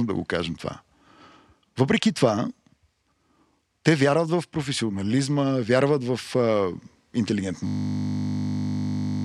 да го кажем това. Въпреки това, те вярват в професионализма, вярват в а, интелигентността,